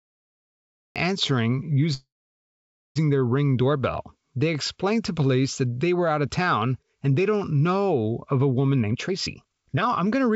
house answering using their ring doorbell. They explained to police that they were out of town and they don't know of a woman named Tracy. Now, I'm going to